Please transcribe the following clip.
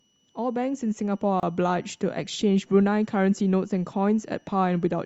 all banks in Singapore are obliged to exchange Brunei currency notes and coins at par and without